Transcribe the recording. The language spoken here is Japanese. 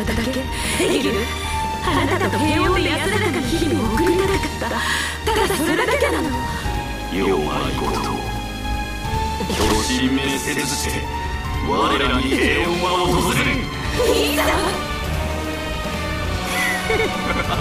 だけエギルあなたと平穏で安らかな日々を送りたかったただそれだけなのよ弱いことを巨神滅せずして我らに平穏は訪れん兄様